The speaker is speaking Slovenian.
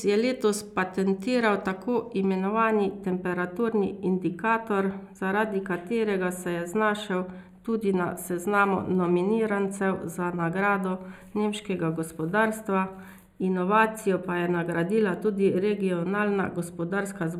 je letos patentiral tako imenovani temperaturni indikator, zaradi katerega se je znašel tudi na seznamu nominirancev za nagrado nemškega gospodarstva, inovacijo pa je nagradila tudi Regionalna gospodarska